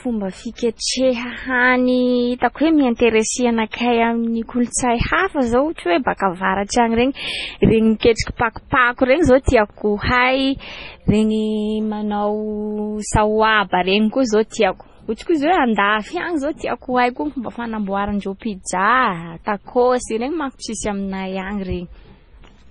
fomba fiketreha hany hitako hoe mi-intéresser anakay amin’ny kolontsay hafa zao ohatra hoe baka avaratry any reny. Reny miketriky pakopako reny zao tiàko ho hay, reny manao sahoaba reny koa zao tiàko. Ohatry koa zao hoe an-dafy any zao tiàko ho hay koa ny fomba fanamboarandreo pizza, tacos, reny manko tsisy aminay agny reny.